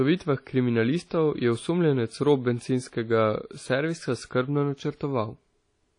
ugotovitvah kriminalistov je osumljenec rop bencinskega servisa skrbno načrtoval.